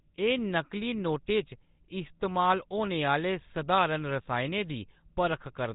एह्‌‌ नकली नोटें च इस्तेमाल होने आह्‌‌‌ले सधारण रसायनें दी परख